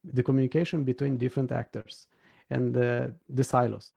The communication between different actors and uh, the silos.